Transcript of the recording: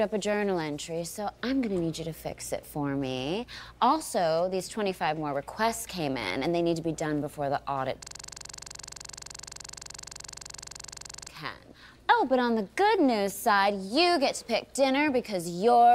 up a journal entry, so I'm gonna need you to fix it for me. Also, these 25 more requests came in, and they need to be done before the audit can. Oh, but on the good news side, you get to pick dinner because you're